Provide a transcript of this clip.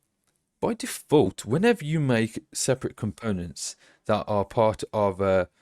by default, whenever you make separate components that are part of a,